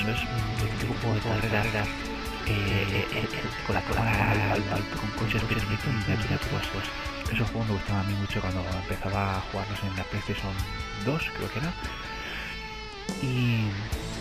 es mm, el este de juego de carreras eh, eh, eh, con la cámara a lo alto, con coches pequeñitos en miniatura, pues juego que me gustaba a mí mucho cuando empezaba a jugarlos en la PlayStation 2, creo que era y,